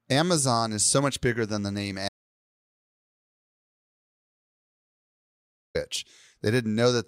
Amazon is so much bigger than the name Twitch. They didn't know that